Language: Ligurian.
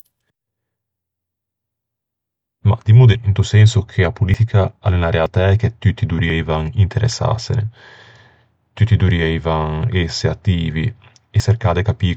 Mah, dimmo de Into senso che a politica a l'é unna realtæ che tutti dorrieivan interessâsene, tutti dorrieivan ëse attivi e çercâ de capî